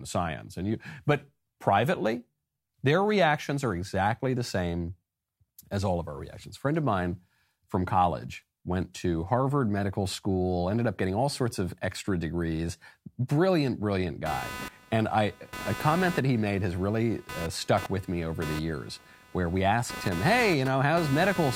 the science. And you, but privately, their reactions are exactly the same as all of our reactions. A friend of mine from college went to Harvard Medical School, ended up getting all sorts of extra degrees. Brilliant, brilliant guy. And I, a comment that he made has really uh, stuck with me over the years, where we asked him, "Hey, you know, how's medical